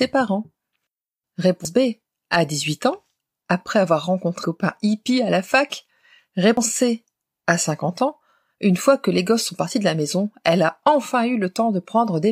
parents. Réponse B. À 18 ans, après avoir rencontré copains hippies à la fac. Réponse C. À 50 ans, une fois que les gosses sont partis de la maison, elle a enfin eu le temps de prendre des